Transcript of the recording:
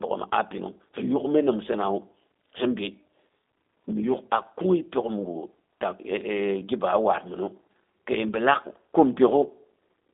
ɓogghom a pinung hi yuk mi nimsa nawu him bi, mhi yugh a kunghi piyokhom guh ta gi baa wad minu. Kai bilak kum piyokhu